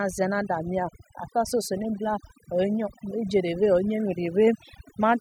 ogarere